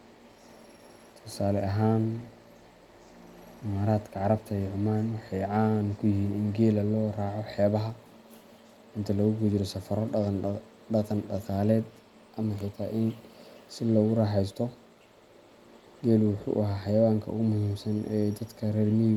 Tusaale ahaan, Imaaraadka Carabta iyo Cumaan waxay caan ku yihiin in geela loo raaco xeebaha inta lagu guda jiro safarro dhaqan-dhaqaaleed ama xitaa si loogu raaxeysto. Geelu wuxuu ahaa xayawaanka ugu muhiimsan ee ay dadka reer miyigu